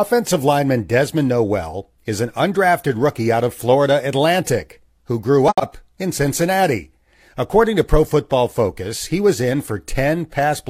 Offensive lineman Desmond Noel is an undrafted rookie out of Florida Atlantic who grew up in Cincinnati. According to Pro Football Focus, he was in for 10 pass